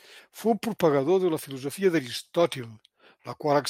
Fou propagador de la filosofia d'Aristòtil, la qual